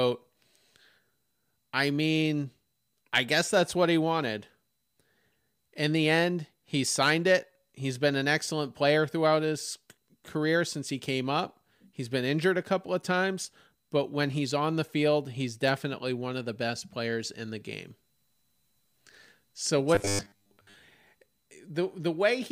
I mean, I guess that's what he wanted. In the end, he signed it. He's been an excellent player throughout his career since he came up. He's been injured a couple of times, but when he's on the field, he's definitely one of the best players in the game. So what's the the way